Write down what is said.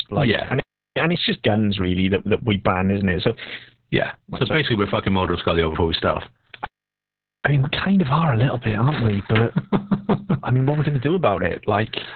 Like, yeah. And, and it's just guns, really, that, that we ban, isn't it? So, yeah. So, so basically, we're fucking Mulder and Scully over before we start. I mean, we kind of are a little bit, aren't we? But I mean, what are we going to do about it? Like,